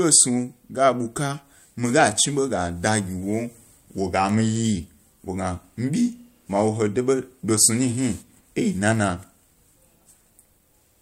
snug a buka mi ga chibe ga da ga wom wo ga mi yi, wo ga mi bi ma wo he snu ḃe nyi hni eyi nana,